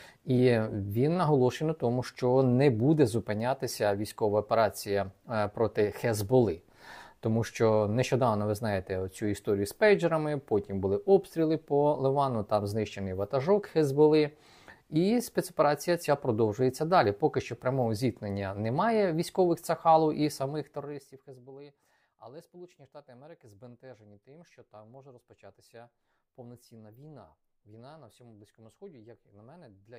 І він наголошує на тому, що не буде зупинятися військова операція е, проти Хезболи. Тому що нещодавно ви знаєте цю історію з пейджерами. Потім були обстріли по Ливану, там знищений ватажок Хезболи. І спецоперація ця продовжується далі. Поки що прямого зіткнення немає військових Цахалу і самих терористів Хезболи, але Сполучені Штати Америки збентежені тим, що там може розпочатися повноцінна війна. Війна на всьому близькому сході, як на мене, для